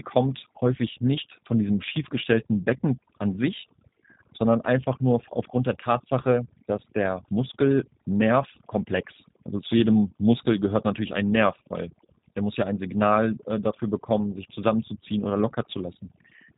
kommt häufig nicht von diesem schiefgestellten Becken an sich, sondern einfach nur aufgrund der Tatsache, dass der Muskelnervkomplex, also zu jedem Muskel gehört natürlich ein Nerv, weil der muss ja ein Signal äh, dafür bekommen, sich zusammenzuziehen oder locker zu lassen,